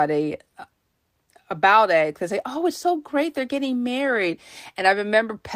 somebody about it because they, oh, it's so great they're getting married. And I remember